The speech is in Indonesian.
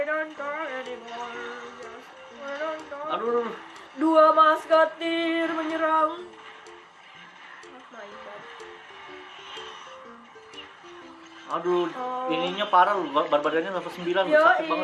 don't talk anymore. Yes. We don't talk. Aduh, aduh. Dua maskotir menyerang. Aduh, oh. ininya parah loh, bar badannya level 9 sakit banget